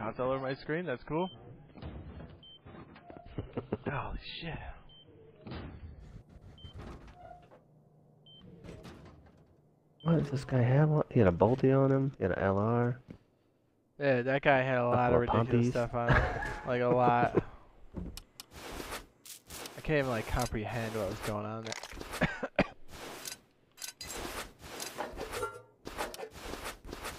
copped all over my screen, that's cool. Holy shit. What does this guy have? He had a Bolty on him. He had an LR. Yeah, that guy had a lot of ridiculous pumpies. stuff on him. like a lot. I can't even like comprehend what was going on there.